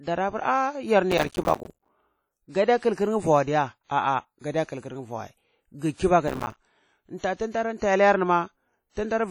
dara pur, ah yarni yar kiɓaku gada kilkir nyə vua diya, ah ah gadiya kilkirni vuə ge kibakunima tha tin tara thai layar nima tin tari